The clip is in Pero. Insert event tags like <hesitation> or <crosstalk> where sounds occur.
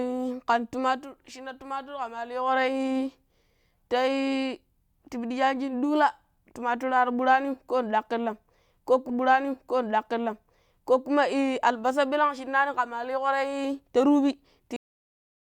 ƙan tumaata shinna tumaatur keman liiƙo ta-i-i tai <hesitation> ti pidi shinshi ɗuula tumaatur ar buraanun ko nɗakkileam ko kuma ii albasa aɓilang shinnaani ke maa liƙo ta-i-ta ruubi ta